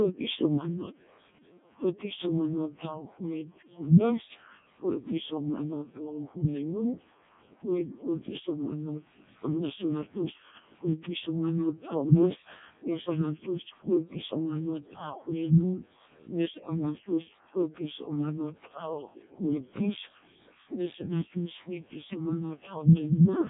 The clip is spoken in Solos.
﻿Huepis o manot, huepis o manot ao mes, hueis o manot ao huenu, mes o natus huepis o manot ao mes, mes o natus huepis o manot ao huenu, mes o natus huepis o manot ao huepis, mes o natus huepis o manot ao nina,